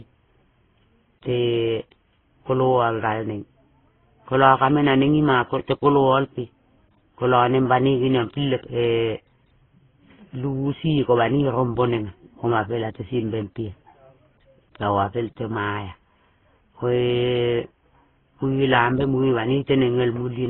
balaete kolol galneng kolo kamenaneng ima ko te kololmpe. Kolo neng bane lee bubusie kobanoi rombonengoma pela tesembempea taoma peltemaea. Koe-e puelambe munge banei tenengele guminambe,